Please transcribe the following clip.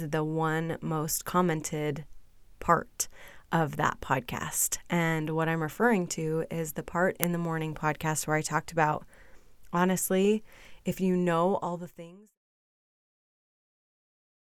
the one most commented part of that podcast. And what I'm referring to is the part in the morning podcast where I talked about honestly, if you know all the things that I'm sharing with you, and you